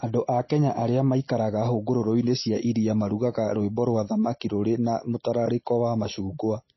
Andũ a Kenya arĩa maikaraga hũgũrũrũ-inĩ cia iria marugaga rwĩmbo rwa thamaki rũrĩ na mũtararĩko wa macungwa.